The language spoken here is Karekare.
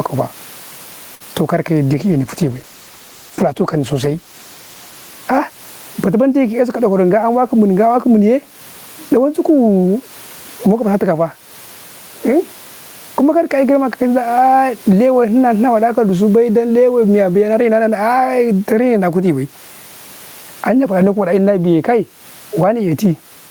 faa, toh kar ka yar ɗi ka ini jutu bay, kulatu ka nni sosai a'a fatii, wendi eh nusu ka ɗa kwarau, ga'an waka mini-ga'an waka mimi yee,'ya wantuu, na kula ta tuka faa, kuma kar ka yee girma ma ka'ii da a'aah lewai nnau na tuna wa ɗa ka dusu bay, dan lewai baya bara ne, na a'ah yee, tara ba ɗa kuti bay, anya fa ɗa ne tuku wa ɗa ne biyeti wane eh ti